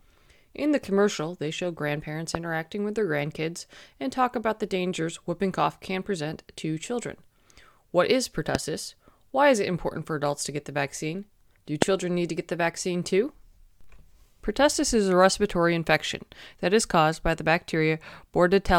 In the commercial, they show grandparents interacting with their grandkids and talk about the dangers whooping cough can present to children. What is pertussis? Why is it important for adults to get the vaccine? Do children need to get the vaccine too? Pertussis is a respiratory infection that is caused by the bacteria Bordetella